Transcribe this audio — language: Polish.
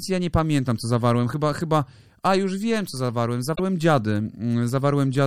ja nie pamiętam, co zawarłem. Chyba, chyba, a już wiem, co zawarłem. Zawarłem dziady. Mm, zawarłem